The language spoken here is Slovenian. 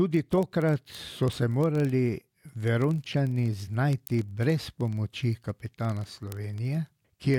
Tudi tokrat so se morali Verončani znajti brez pomoči kapetana Slovenije, ki